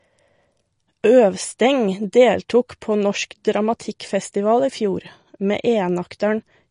Øvsteng deltok på Norsk Dramatikkfestival i fjor, med enakteren